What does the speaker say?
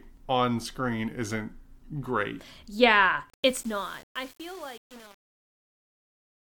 on screen isn't great. Yeah, it's not. I feel like, you know, you hear the term in